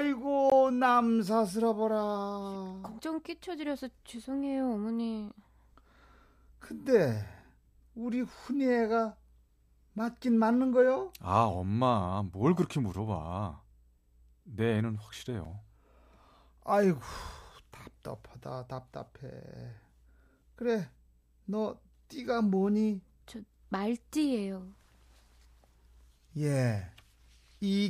아이고 남사스러워라 걱정 끼쳐드려서 죄송해요 어머니 근데 우리 훈이 애가 맞긴 맞는 거요? 아 엄마 뭘 그렇게 물어봐 내 애는 확실해요 아이고 답답하다 답답해 그래 너 띠가 뭐니? 저 말띠예요. 예. 이